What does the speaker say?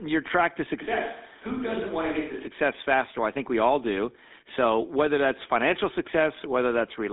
your track to success. Who doesn't want to get to success faster? I think we all do. So whether that's financial success, whether that's